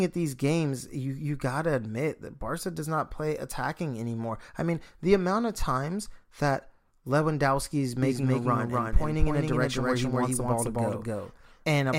at these games, you, you got to admit that Barca does not play attacking anymore. I mean, the amount of times that Lewandowski is making a run and pointing in a direction where he wants the ball to go, and a